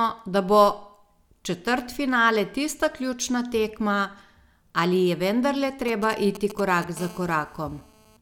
da bo četrtfinale tista ključna tekma, ali je vendarle treba iti korak za korakom?